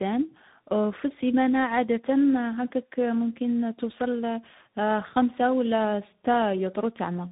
او في السيمانة عادة هاكاك ممكن توصل خمسة و لا ستة يوطرو تاع ما.